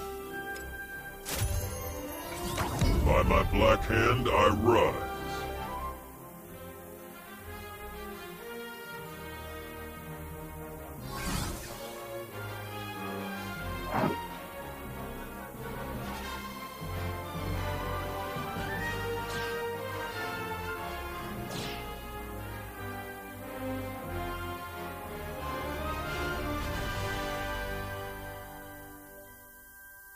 my black hand I rise.